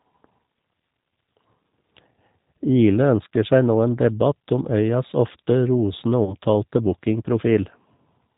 Ihle ønsker seg nå en debatt om Øyas ofte rosende omtalte bookingprofil.